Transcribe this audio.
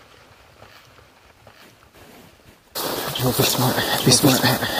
You'll be smart.